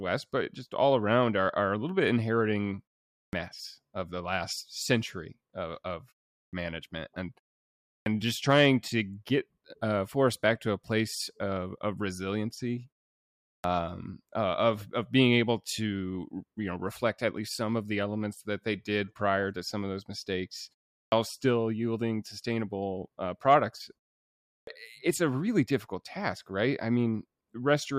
Northwest, but just all around are, are a little bit inheriting mess of the last century of of, management and and just trying to get uh, forest back to a place of, of resiliency um, uh, of of being able to you know reflect at least some of the elements that they did prior to some of those mistakes, while still yielding sustainable uh, products but it's a really difficult task, right? I mean,